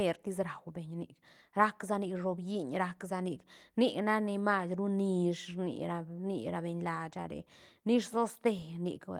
mertis raubeñ nic rac sanic shobiiñ rac sa nic nic nac ni mais ru nish rnira- rnirabeñ lasha re nish toste nic